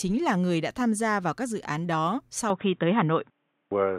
chính là người đã tham gia vào các dự án đó sau khi tới Hà Nội.